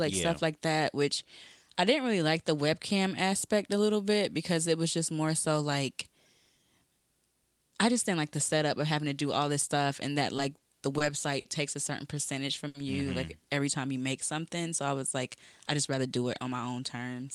like yeah. stuff like that, which I didn't really like the webcam aspect a little bit because it was just more so like I just didn't like the setup of having to do all this stuff and that like the website takes a certain percentage from you mm-hmm. like every time you make something so i was like i just rather do it on my own terms